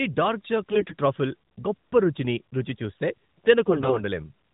ఈ dark chocolate truffle గొప్ప రుచిని రుచి చూస్తే తినకుండా ఉండలేం.